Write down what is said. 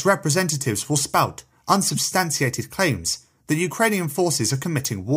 representatives will spout unsubstantiated claims that Ukrainian forces are committing war